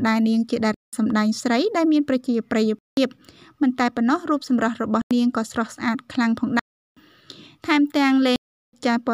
ដែលនាង ជាតាសម្ដែងស្រីដែលមានប្រជាប្រិយាពមិនតែប៉ុណ្ណោះរូបសម្រស់របសនាងក៏ស្រស់ស្អាតខ្លាំងផងថែមទាំងលេចាព